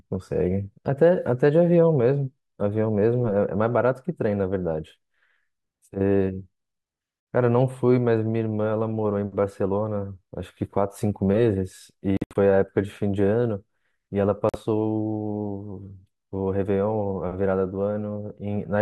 consegue. Até, até de avião mesmo. Avião mesmo é, é mais barato que trem, na verdade. Cara, não fui, mas minha irmã, ela morou em Barcelona, acho que quatro, cinco meses, e foi a época de fim de ano, e ela passou o, o Réveillon, a virada do ano, em, na